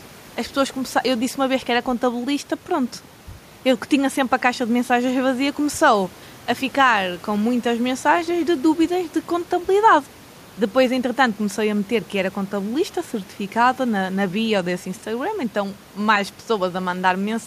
as pessoas começaram. Eu disse uma vez que era contabilista, pronto, eu que tinha sempre a caixa de mensagens vazia, começou a ficar com muitas mensagens de dúvidas de contabilidade. Depois, entretanto, comecei a meter que era contabilista certificada na, na bio desse Instagram, então mais pessoas a mandar